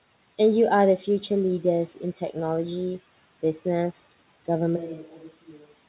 and you are the future leaders in technology business government and other fields